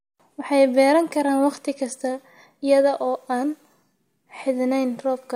Waxay beeran karaan wakhti kasta iyada oo aan ku xidhnayn roobka.